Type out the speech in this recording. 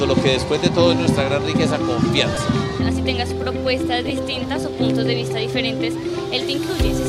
lo que después de todo es nuestra gran riqueza, confianza. Así tengas propuestas distintas o puntos de vista diferentes, él te incluye, se